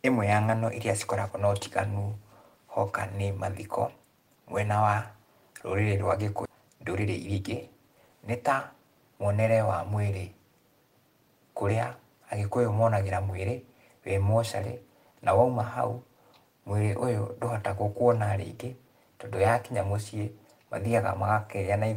Imwe ya ng'ano iria cikoragũo na ũtiganu hoka nĩ mathiko mwena wa rũrĩrĩ rwa Gĩkũyũ ndũrĩrĩ iria ingĩ, nĩ ta, mũonere wa mwĩrĩ kũrĩa agĩkũyũ monagĩra mwĩrĩ wĩ mocarĩ, na wauma hau, mwĩrĩ ũyũ ndũhotagũo kuona rĩngĩ, tondũ yakinya mũciĩ, mathiaga magakĩgĩa na